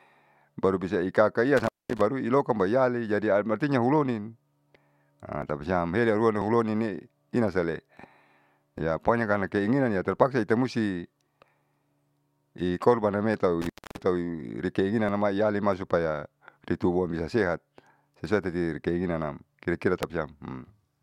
baru bisa ikakaiamai baru ilokomayale jadi am artinya hulonin atapasiam herauruaoinine'e ina salee ya pokonya lakeinginan ya terpaksa ita musti i korbaname'e tau tau rikeinginan amaiyale ma supaya katong bisa sehat sesuai tati keinginanam kira tapasiam.